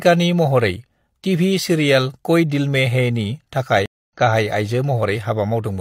कृतिकानि महरै TV. Serial Koi Dil Mein Hai नि थाखाय गाहाय आइजो महरै हाबा मावदोंमोन।